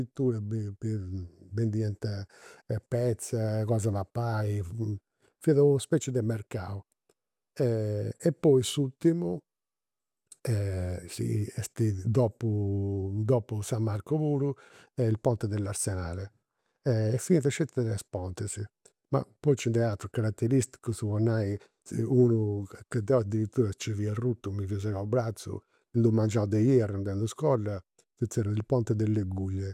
adiritura bendiant petza, cos'e papai, fiat una specie de mercau. E poi s'urtimu, est dopu dopu san marcu puru, est su ponte de s'arsenale. E fiant sceti tres pontis. Ma poi nci nd'est aterus carateristicus, po nai, unu ca deu adiritura arrutu e mi fia segau u' bratzu, in d'unu mengianu de ierru, andendu a iscola, si zerriat il ponte delle guglie